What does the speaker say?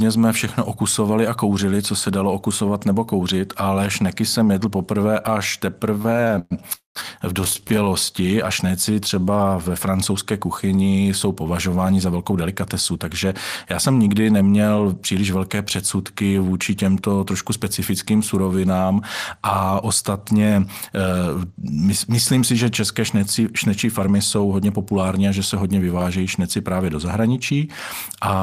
jsme všechno okusovali a kouřili, co se dalo okusovat nebo kouřit, ale šneky jsem jedl poprvé až teprve v dospělosti a šneci třeba ve francouzské kuchyni jsou považováni za velkou delikatesu, takže já jsem nikdy neměl příliš velké předsudky vůči těmto trošku specifickým surovinám a ostatně eh, myslím si, že české šneci, šnečí farmy jsou hodně populární a že se hodně vyvážejí šneci právě do zahraničí zahraničí a